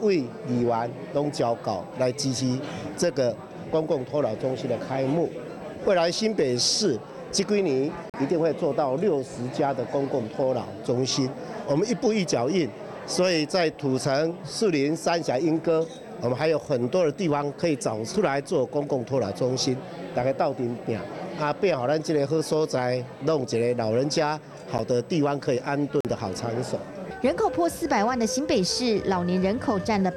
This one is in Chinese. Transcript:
位李万弄脚搞来支持这个公共托老中心的开幕。未来新北市基几年一定会做到六十家的公共托老中心。我们一步一脚印，所以在土城、树林、三峡、莺歌，我们还有很多的地方可以找出来做公共托老中心。大概到底点啊？变好了，这类喝所在弄这个老人家好的地方可以安顿的好场所。人口破四百万的新北市，老年人口占了